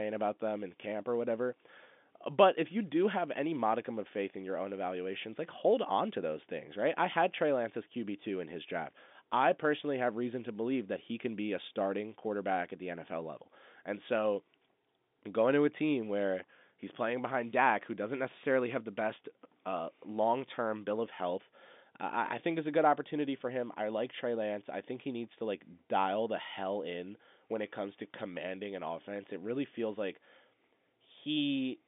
about them in camp or whatever. But if you do have any modicum of faith in your own evaluations, like hold on to those things, right? I had Trey Lance as QB two in his draft. I personally have reason to believe that he can be a starting quarterback at the NFL level, and so going to a team where he's playing behind Dak, who doesn't necessarily have the best uh, long term bill of health. I-, I think is a good opportunity for him. I like Trey Lance. I think he needs to like dial the hell in when it comes to commanding an offense. It really feels like he